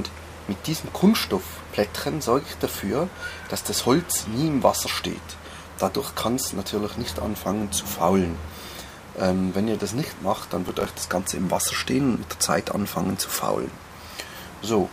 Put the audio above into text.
mit diesen Kunststoffblättern sorge ich dafür, dass das Holz nie im Wasser steht. Dadurch kann es natürlich nicht anfangen zu faulen. Ähm, wenn ihr das nicht macht, dann wird euch das Ganze im Wasser stehen und mit der Zeit anfangen zu faulen. So,